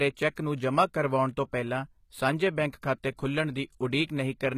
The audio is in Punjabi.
ਚੈੱਕ ਨੂੰ ਜਮਾਂ ਕਰਵਾਉਣ ਤੋਂ ਪਹਿਲਾ ਸਾਂਝੇ ਬੈਂਕ ਖਾਤੇ ਖੁੱਲ੍ਹਣ ਦੀ ਉਡੀਕ ਨਹੀਂ ਕਰਨੀ